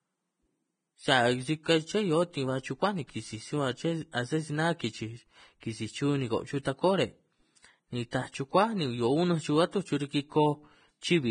sà' si keché hiôt ni ba chukuáj ni kìsìj chuj a' che a sé si nâ kìchìj kìsìj chuj ni kὸ'ὸ' chuj takó rè', ni taaj chukuáj ni hìo unânj chuj atûj chuj riki koj chîj bì